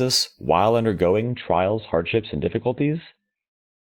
Jesus while undergoing trials, hardships, and difficulties?